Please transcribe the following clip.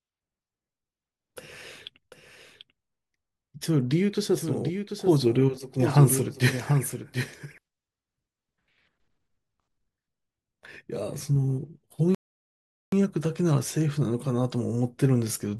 一応理由としては、その、公序良俗に反するっていや、その、翻訳だけならセーフなのかなとも思ってるんですけど、